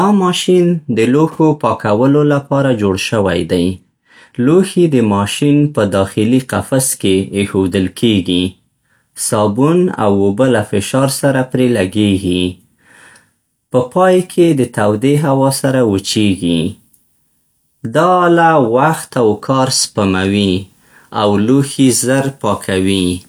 ماشین د لوښو پاکولو لپاره جوړ شوی دی. لوښي د ماشین په داخلي قفس کې اېښودل کېږي. صابون او اوبه له فشار سره پرې لګېږي. په پای کې د تودې هوا سره وچېږي. دا اله وخت او کار سپموي او لوښي زر پاکوي.